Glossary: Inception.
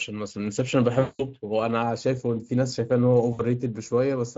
مثلا انسبشن بحبه وانا شايفه ان في ناس شايفاه ان هو اوفر ريتد بشويه بس